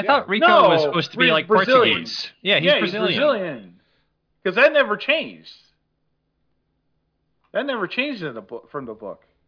yeah. thought Rico no, was supposed to be like Brazilian. Portuguese. Yeah, he's yeah, Brazilian. Because that never changed. That never changed in the book from the book.